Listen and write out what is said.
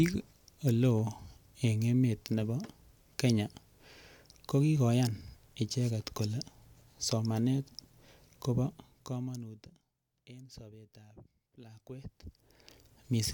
oleo en emetab Kenya ko koyan kole somanet kobo komonut en sobet ab lakwet mising